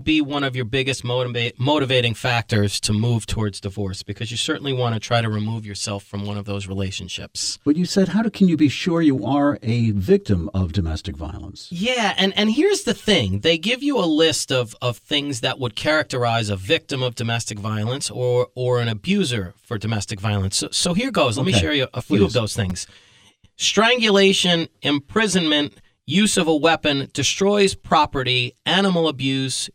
be one of your biggest motiva- motivating factors to move towards divorce because you certainly want to try to remove yourself from one of those relationships. But you said, how do, can you be sure you are a victim of domestic violence? Yeah, and, and here's the thing they give you a list of, of things that would characterize a victim of domestic violence or, or an abuser for domestic violence. So, so here goes. Let okay. me share you a few Please. of those things strangulation, imprisonment use of a weapon destroys property, animal abuse,